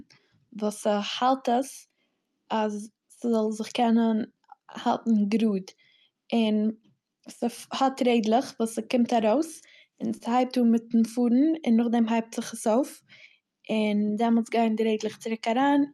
וואס ס'האלט עס אז ס'זאל זיך קענען האלטן גראד, און ס'האט רעדלעך ס'קומט ארויס ס'הייבט אן מיטן פארן און נאכדעם הייבט זיך עס אויף און דעמאלטס גייען די רעדלעך צוריק אריין